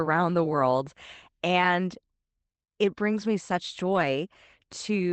around the world. And it brings me such joy to